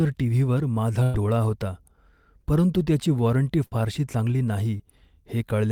टी.व्ही.वर माझा डोळा होता, परंतु त्याची वॉरंटी फारशी चांगली नाही हे